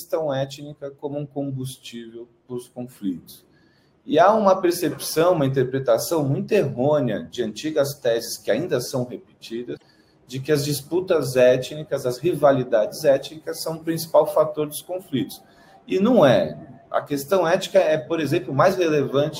questão étnica como um combustível para os conflitos. E há uma percepção, uma interpretação muito errônea de antigas teses que ainda são repetidas, de que as disputas étnicas, as rivalidades étnicas são o principal fator dos conflitos. E não é. A questão ética é, por exemplo, mais relevante